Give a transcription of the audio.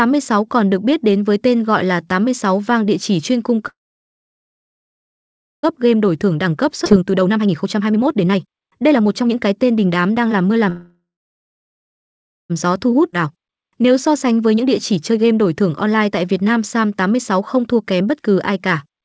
86 còn được biết đến với tên gọi là 86 vang địa chỉ chuyên cung cấp game đổi thưởng đẳng cấp xuất trường từ đầu năm 2021 đến nay. Đây là một trong những cái tên đình đám đang làm mưa làm gió thu hút đảo. Nếu so sánh với những địa chỉ chơi game đổi thưởng online tại Việt Nam, Sam 86 không thua kém bất cứ ai cả.